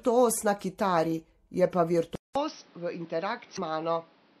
virtuoz na kitari, je pa virtuoz v interakciji z mano.